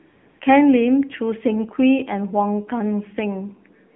Ken Lim Choo Seng Quee and Wong Kan Seng